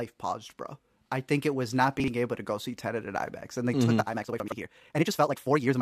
life paused, bro. I think it was not being able to go see Tenet at IMAX, and they mm-hmm. took the mm-hmm. IMAX away from me here and it just felt like four years of my